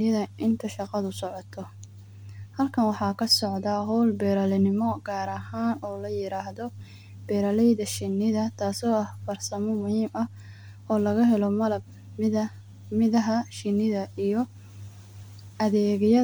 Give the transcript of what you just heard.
shinida inta shaqadha ay socoto. Halkaan awaxa kasocda hawl beer nimo gaar ahan oo lairado beera layda shinida taaso aah farsanimo muhiim ah oo laga helo maalab sidha midaha shinida iyo adegyadga